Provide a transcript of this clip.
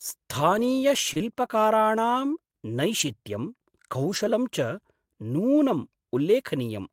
स्थानीयशिल्पकाराणां नैशित्यं, कौशलं च नूनम् उल्लेखनीयम्